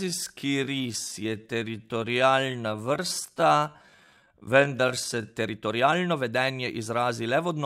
ris je teritorialna vrsta, vendar se teritorialno vedenje izrazi le v